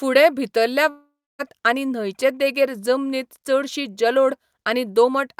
फुडें भितरल्या आनी न्हंयचे देगेर जमनींत चडशी जलोढ आनी दोमट